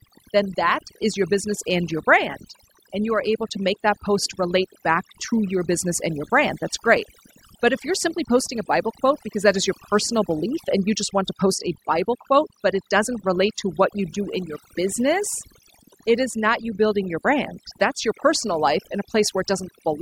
Then that is your business and your brand. And you are able to make that post relate back to your business and your brand. That's great. But if you're simply posting a Bible quote because that is your personal belief and you just want to post a Bible quote, but it doesn't relate to what you do in your business, it is not you building your brand. That's your personal life in a place where it doesn't